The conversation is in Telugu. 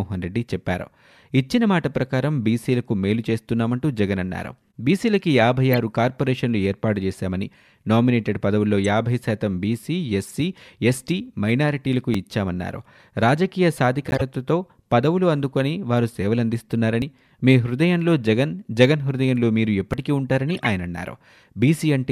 రెడ్డి చెప్పారు ఇచ్చిన మాట ప్రకారం బీసీలకు మేలు చేస్తున్నామంటూ జగన్ అన్నారు బీసీలకి యాభై ఆరు కార్పొరేషన్లు ఏర్పాటు చేశామని నామినేటెడ్ పదవుల్లో యాభై శాతం బీసీ ఎస్సీ ఎస్టీ మైనారిటీలకు ఇచ్చామన్నారు రాజకీయ సాధికారతతో పదవులు అందుకొని వారు సేవలందిస్తున్నారని మీ హృదయంలో జగన్ జగన్ హృదయంలో మీరు ఎప్పటికీ ఉంటారని ఆయన అన్నారు బీసీ అంటే